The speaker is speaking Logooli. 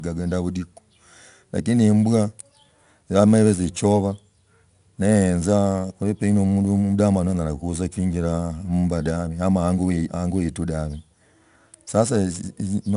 ndaa butukhu lakini imbusa yaminyi ebi echoba, neenza kulipinu omundu mudamana anyala kuenzilai mmumba dabu ama ango etu dabi. Sasa